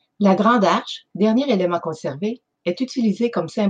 La grande arche, dernier élément conservé, est utilisée comme